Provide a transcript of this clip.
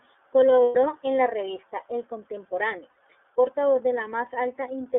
Colaboró en la revista "El Contemporáneo", portavoz de la más alta